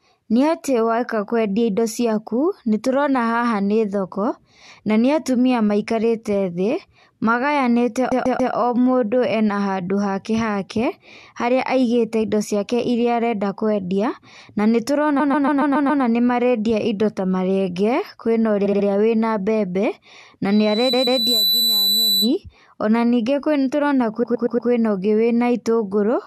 nĩ atĩ woka kwendia indo ciaku nĩ tũrona haha nĩ thoko, na nĩ atumia maikarĩte thĩ magayanĩte o mũndũ ena handũ hake hake, harĩa aigĩte indo ciake irĩa arenda kwendia na nĩtũrona nĩmarendia indo ta marenge, kwĩna ũrĩa wĩ na mbembe na nĩarendia nginya nyeni, ona ningĩ nĩtũrona kwĩ na ũngĩ wĩ na itũngũrũ,